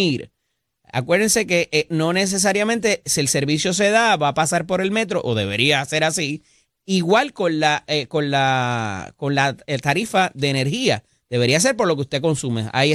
Acuérdense que eh, no necesariamente si el servicio se da, va a pasar por el metro, o debería ser así, igual con la, eh, con la, con la eh, tarifa de energía. Debería ser por lo que usted consume. Hay